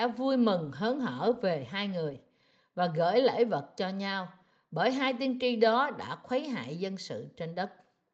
vui mừng hớn hở về hai người và gửi lễ vật cho nhau bởi hai tiên tri đó đã khuấy hại dân sự trên đất.